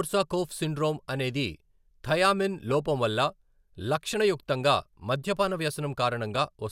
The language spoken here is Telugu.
కోర్సాకోఫ్ సిండ్రోమ్ అనేది థయామిన్ లోపం వల్ల, లక్షణయుక్తంగా మద్యపాన వ్యసనం కారణంగా